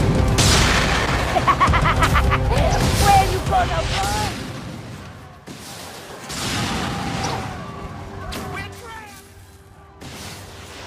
so good!